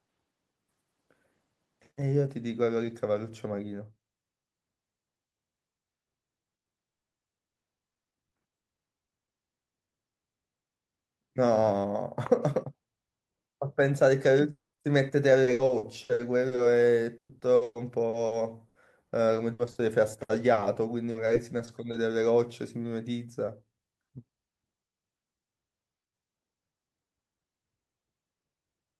E io ti dico allora il cavalluccio marino. No! A pensare che lui si mette delle rocce, quello è tutto un po', eh, come ti posso dire, frastagliato, quindi magari si nasconde delle rocce, si mimetizza.